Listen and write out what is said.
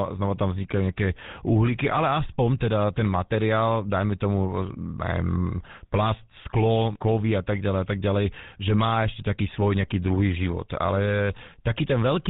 znova, znova tam vznikajú nejaké uhlíky, ale aspoň teda ten materiál, dajme tomu neviem, eh, plast, sklo, kovy a tak ďalej a tak ďalej, že má ešte taký svoj nejaký druhý život. Ale taký ten veľký